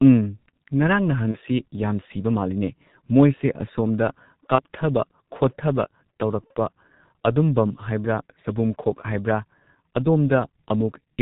ꯎꯝ ꯉꯔꯥꯡ ꯅꯍꯥꯟꯁꯤ ꯌꯥꯝ ꯁꯤꯕ ꯃꯥꯜꯂꯤꯅꯦ ꯃꯣꯏꯁꯦ ꯑꯁꯣꯝꯗ ꯀꯥꯞꯊꯕ ꯈꯣꯊꯕ ꯇꯧꯔꯛꯄ ꯑꯗꯨꯝꯚꯝ ꯍꯥꯏꯕ꯭ꯔ ꯁꯕꯨꯝꯈꯣꯛ ꯍꯥꯏꯕ꯭ꯔ ꯑꯗꯣꯝꯗ ꯑꯃꯨꯛ